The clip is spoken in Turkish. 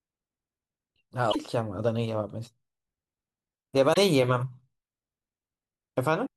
Ha, değil ki ama Adana yemem mesela. Ya ne yemem? Efendim?